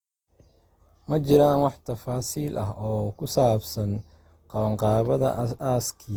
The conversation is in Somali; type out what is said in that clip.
Ma jiraan wax tafaasiil ah oo ku saabsan qabanqaabada aaskiisa.